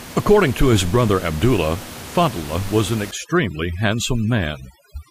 According to his brother Abdullah, Fadl was an extremely handsome man.